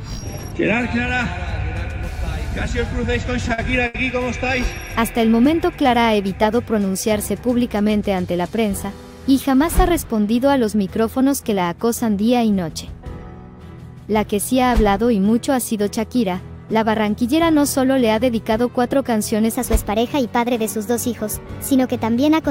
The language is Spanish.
Gerard, Clara, hasta el momento Clara ha evitado pronunciarse públicamente ante la prensa y jamás ha respondido a los micrófonos que la acosan día y noche. La que sí ha hablado y mucho ha sido Shakira, la barranquillera no solo le ha dedicado cuatro canciones a su expareja y padre de sus dos hijos, sino que también ha